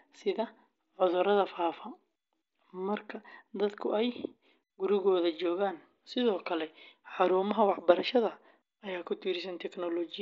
sida cudurada faafa, marka dadku ay gurigooda joogaan. Sidoo kale, xarumaha waxbarashada ayaa ku tiirsan tiknoolajiyadda